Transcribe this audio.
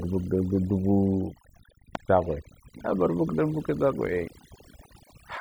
barbug dubu dubu kitakare nabarbaga daba kitakure eh ha